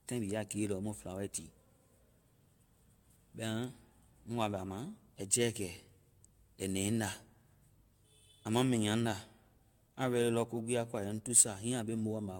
táai bhii a kee lɔɔ, mu fla wai ti. bɛma ŋ waa mbɛ a ma ai jɛkɛ. Ai nɛ ŋ na. A ma miinya nda. Aa ready lɔɔ kogbi a, aa yɛ ŋ tuusa, hiŋi a be ŋ bowɔ mbɛ